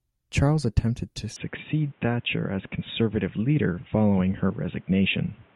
Charles attempted to succeed Thatcher as Conservative Leader following her resignation.